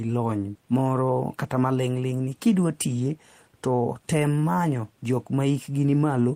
lony moro kata maling' ling' ni kidwa tiye to tem manyo jok mahigi ni malo